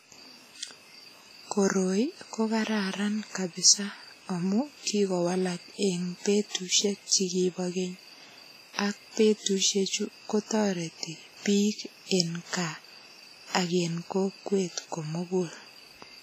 Koroi ko kararan kabisa amu kikowalak eng betushek chekibo keny ak betushek chu kotoreti biik en kaa ak en kokwet komugul.